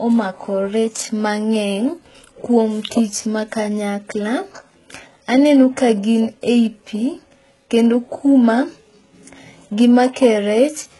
omako rech mang'eny kuom tich ma kanyakla, aneno ka gin e ipi kendo kuma gimake rech,